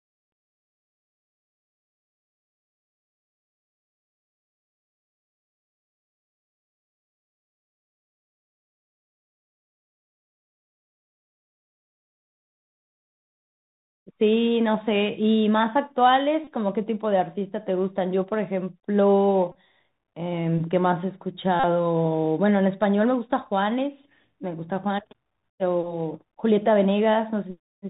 Sí, no sé. Y más actuales, ¿como qué tipo de artista te gustan? Yo, por ejemplo, em, ¿qué más he escuchado? Bueno, en español me gusta Juanes, me gusta Juanes, o Julieta Venegas, no sé